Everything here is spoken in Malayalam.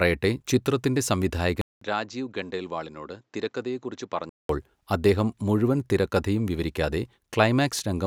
പറയട്ടെ, ചിത്രത്തിന്റെ സംവിധായകൻ രാജീവ് ഖണ്ഡേൽവാളിനോട് തിരക്കഥയെക്കുറിച്ച് പറഞ്ഞപ്പോൾ അദ്ദേഹം മുഴുവൻ തിരക്കഥയും വിവരിക്കാതെ ക്ലൈമാക്സ് രംഗം